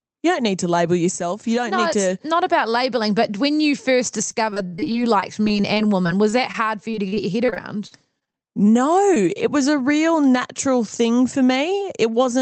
you don't need to label yourself. You don't no, need to. Not about labeling, but when you first discovered that you liked men and women, was that hard for you to get your head around? No, it was a real natural thing for me. It wasn't,